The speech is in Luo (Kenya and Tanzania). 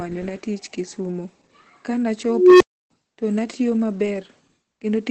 tomanyona tich Kisumu. Kanachopo, tonatiyo maber kendo